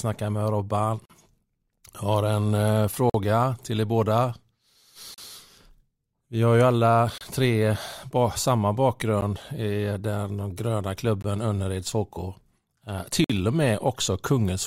snacka med Robban. Jag har en eh, fråga till er båda. Vi har ju alla tre ba samma bakgrund i den gröna klubben Önnereds HK. Eh, till och med också Kungens